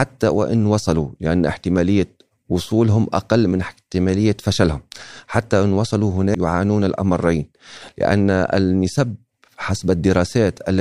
حتى وإن وصلوا لأن احتمالية وصولهم أقل من احتمالية فشلهم حتى إن وصلوا هناك سيعانون الأمرين لأن النسب حسب الدراسات